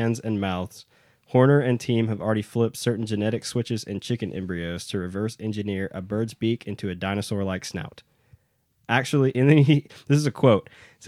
and mouths, Horner and team have already flipped certain genetic switches in chicken embryos to reverse engineer a bird's beak into a dinosaur like snout. Actually, and then he, this is a quote.